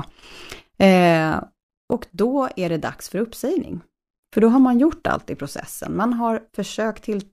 Eh, och då är det dags för uppsägning. För då har man gjort allt i processen. Man har försökt till,